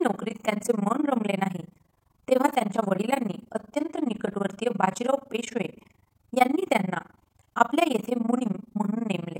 नोकरीत त्यांचे मन रमले नाही तेव्हा त्यांच्या वडिलांनी अत्यंत निकटवर्तीय बाजीराव पेशवे यांनी त्यांना आपल्या येथे मुनीम म्हणून नेमले